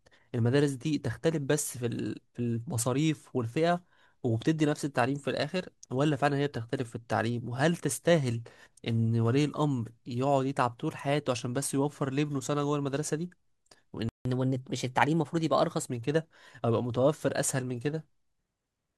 المدارس دي تختلف بس في ال- في المصاريف والفئه وبتدي نفس التعليم في الآخر ولا فعلا هي بتختلف في التعليم وهل تستاهل إن ولي الأمر يقعد يتعب طول حياته عشان بس يوفر لابنه سنة جوه المدرسة دي وإن وإن مش التعليم المفروض يبقى أرخص من كده أو يبقى متوفر أسهل من كده